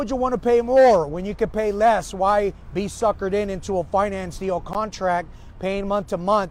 would you want to pay more when you could pay less? Why be suckered in into a finance deal contract, paying month to month?